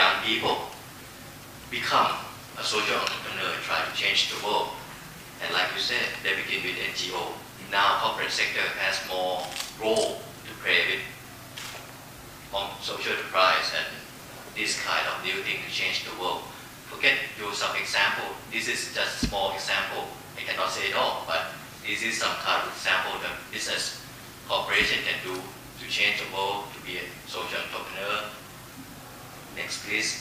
young people become a social entrepreneur and try to change the world. And like you said, they begin with NGO. Now corporate sector has more role to play with on social enterprise and this kind of new thing to change the world. Forget you some example. This is just a small example. I cannot say it all, but this is some kind of example that business corporation can do to change the world, to be a social entrepreneur. Next, please.